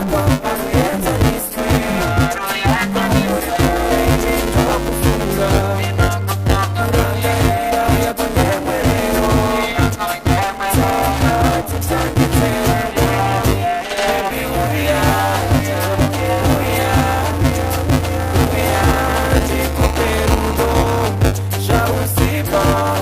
wako aruyenzaniswe kwauri kure ininjo kufunga kurangarira yako nyemwerero soka titangidze rudo ebiuya